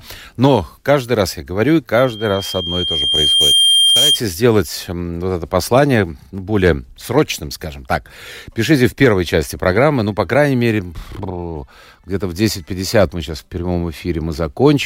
Но каждый раз я говорю, и каждый раз одно и то же происходит. Старайтесь сделать вот это послание более срочным, скажем так. Пишите в первой части программы, ну, по крайней мере, где-то в 10.50 мы сейчас в прямом эфире мы закончим,